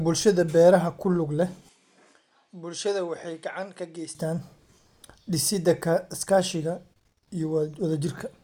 Bulshada Beeraha ku lug leh bulshada waxay gacan ka geystaan ??dhisidda iskaashiga iyo wadajirka.